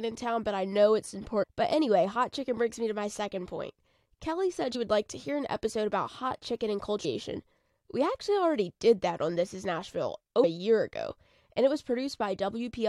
in town, but I know it's important But anyway, hot chicken brings me to my second point. Kelly said would like to hear an episode about hot chicken and cultural appropriation. We actually already did that on This Is Nashville over a year ago, and it was produced by WPLN